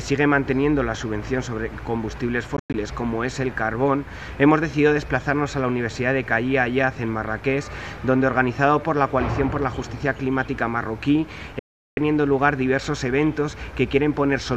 sigue manteniendo la subvención sobre combustibles fósiles como es el carbón. Hemos decidido desplazarnos a la Universidad de Caía Ayaz en Marrakech, donde organizado por la Coalición por la Justicia Climática Marroquí teniendo lugar diversos eventos que quieren poner